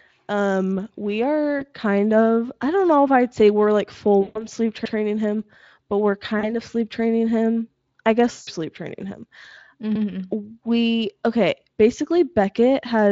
Um, we are kind of, I don't know if I'd say we're like full sleep training him, but we're kind of sleep training him. I guess sleep training him. Mm-hmm. We, okay, basically, Beckett has,